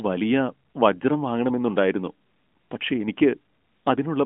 വലിയ വജ്രം വാങ്ങണമെന്നുണ്ടായിരുന്നു, പക്ഷേ എനിക്ക് അതിനുള്ള